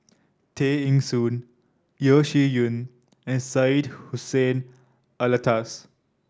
Tay Eng Soon Yeo Shih Yun and Syed Hussein Alatas